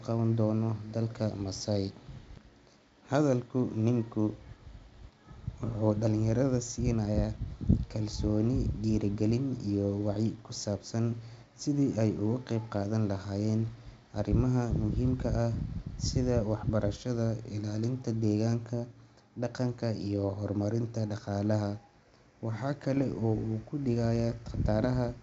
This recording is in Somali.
qaban doona dalka tobaneeyo sano kadib. Hadalka ninkan wuxuu dhalinyarada siinayaa kalsooni, dhiirigelin iyo wacyi ku saabsan sidii ay uga qeybqaadan lahaayeen arrimaha muhiimka ah sida waxbarashada, ilaalinta deegaanka, dhaqanka, iyo horumarinta dhaqaalaha. Waxa kale oo uu ka digayaa khataraha ay